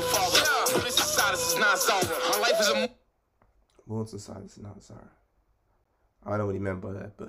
sorry. is not sorry. I don't know what he meant by that, but.